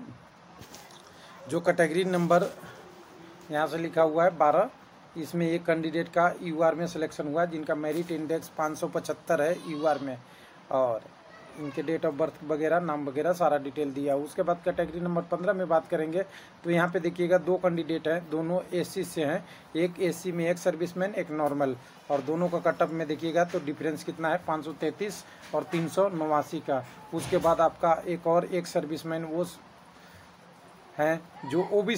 जो category number यहाँ से लिखा हुआ है बारह इसमें एक कैंडिडेट का यू में सिलेक्शन हुआ जिनका मेरिट इंडेक्स पाँच है यू में और इनके डेट ऑफ बर्थ वगैरह नाम वगैरह सारा डिटेल दिया उसके बाद कैटेगरी नंबर पंद्रह में बात करेंगे तो यहाँ पे देखिएगा दो कैंडिडेट हैं दोनों एससी से हैं एक एससी में एक सर्विसमैन एक नॉर्मल और दोनों का कटअप में देखिएगा तो डिफरेंस कितना है 533 और तीन का उसके बाद आपका एक और एक सर्विस वो हैं जो ओ बी